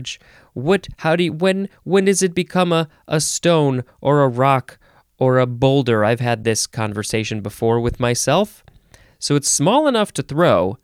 What how do you, when when does it become a, a stone or a rock or a boulder? I've had this conversation before with myself. So it's small enough to throw,